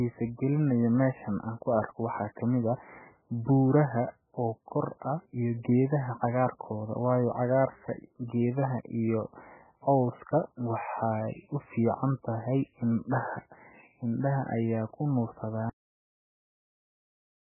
xiisa galinaaya ee meeshan aan ku arko waxaa kamid ah buuraha oo kor ah iyo geedaha cagaar kooda ,waayo cagaar ka geedaha iyo cawska waxay u fiican tahay indhaha ,indhaha ayaa ku nuur sadaan